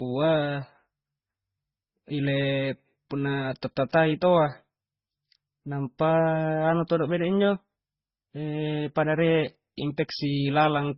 kalukua ile punna ta'tai-tai taua, nampa anu todo bede injo pada rie infeksi lalang